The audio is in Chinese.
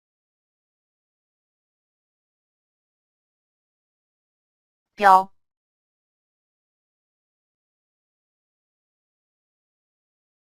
标，